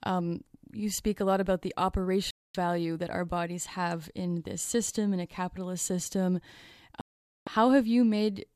um, you speak a lot about the operational value that our bodies have in this system, in a capitalist system. how have you made